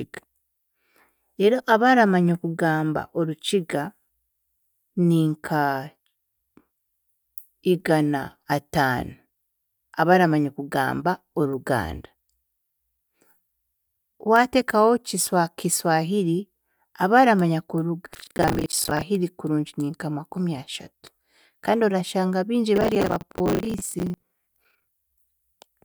reero abaramanya kugamba Orukiga, ninka igana ataano abaramanya kugamba Oruganda, waateekaho Kiswa Kiswahiri, abaramanya kuru kugamba Kiswahiri kurungi ni nkamakumyashatu kandi orashanga abingi bari aba police.